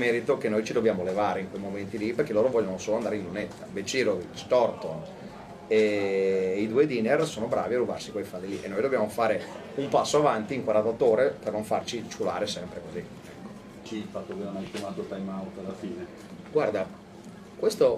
merito che noi ci dobbiamo levare in quei momenti lì perché loro vogliono solo andare in lunetta. Becirovic, Thornton e i due dinner sono bravi a rubarsi quei falli lì e noi dobbiamo fare un passo avanti in 48 ore per non farci ciulare sempre così. Ci il fatto che un altro time out alla fine. Guarda, questo